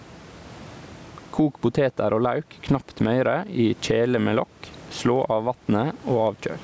Kok poteter og lauk knapt møyre i kjele med lokk, slå av vatnet og avkjøl.